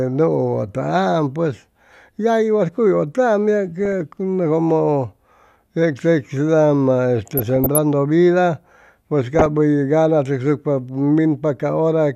nuu wʉtajaam pues yagui wat cuy wʉtaam yec tep nama sembrando vida pues cap hʉy ganachʉcsucpa minpa ca hora